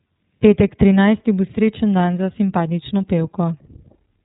Petek trinajsti bo srečen dan za simpatično pevko.